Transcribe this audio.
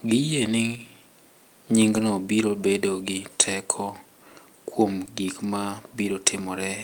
Giyie ni nyingno biro bedo gi teko kuom gik ma biro timore